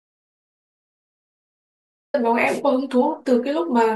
dân đó em cũng có hứng thú từ cái lúc mà